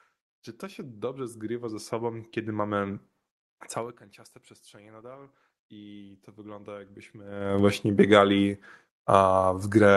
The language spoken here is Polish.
Czy to się dobrze zgrywa ze sobą, kiedy mamy całe kanciaste przestrzenie nadal i to wygląda jakbyśmy właśnie biegali w grę